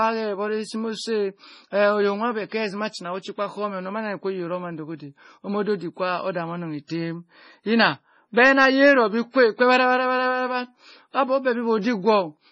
okphaeh ewhot osi moh sayh eh oyoh nwah beh keh zina chinah koh chi kpa okhum onong manda wany koh ddey omoh dohdik kah odamonong ettem yinah bhe nah yeroh bi kweh kwe ewarowha wahewa whahewa ogbani bi boudik vorh